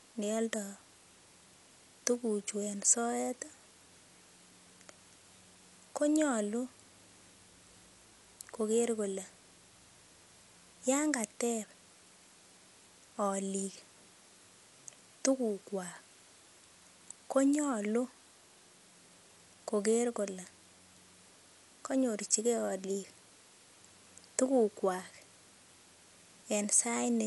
neoldo tuguchu en soeti konyolu koker kole yoon kateb olik tugukwak konyolu koker kole kanyorchikee olik tugukwak en sait